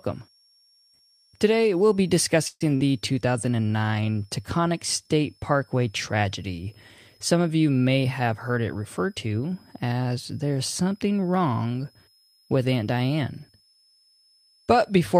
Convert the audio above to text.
Welcome. Today we'll be discussing the 2009 Taconic State Parkway tragedy. Some of you may have heard it referred to as there's something wrong with Aunt Diane. But before